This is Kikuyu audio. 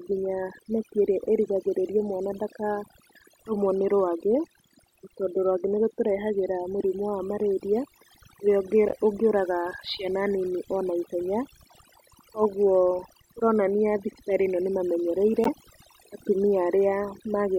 nginya neti ĩrĩa ĩrigagĩrĩria mwana ndakarũmwo nĩ rũagĩ. Tondũ rũagĩ nĩ rũtũrehagĩra mũrimũ wa marĩria, ũrĩa ũngiũraga ciana nini o naihenya. Kũoguo kũronania thibitari ĩno nĩmamenyereire atumia arĩa magĩa